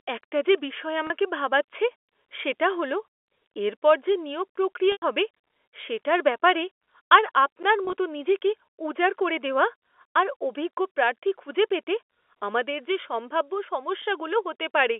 একটা যে বিষয় আমাকে ভাবাচ্ছে সেটা হল এরপর যে নিয়োগ প্রক্রিয়া হবে সেটার ব্যাপারে আর আপনার মতো নিজেকে উজাড় করে দেওয়া আর অভিজ্ঞ প্রার্থী খুঁজে পেতে আমাদের যে সম্ভাব্য সমস্যাগুলো হতে পারে।